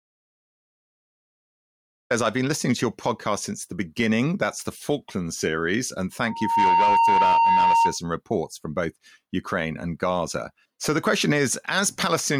says, I've been listening to your podcast since the beginning. That's the Falkland series. And thank you for your well thought out analysis and reports from both Ukraine and Gaza. So the question is As Palestinians